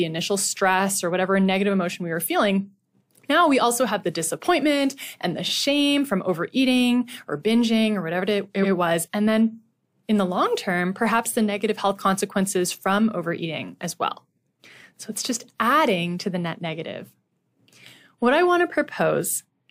initial stress or whatever negative emotion we were feeling, now we also have the disappointment and the shame from overeating or binging or whatever it was. And then in the long term, perhaps the negative health consequences from overeating as well. So it's just adding to the net negative. What I want to propose